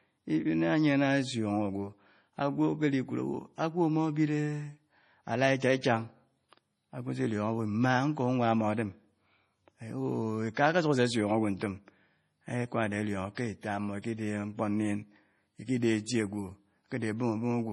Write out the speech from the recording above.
even ániè ná ésuéng ágwò, ágwò ákpèdé kud ábò ágwò m ábiéd álá ichàichà ágwò si dióngó ábò mmá nkó nwà ámmò ádè m ehn ábò ékà ákèsuk ásè suèng ágwò ntòm ékáá ádè èlióngó ké ékà ámmò ikidèhè mkpò ndièn, iki dèhè èti ágwò, ákèdè ábom ábom ágwò.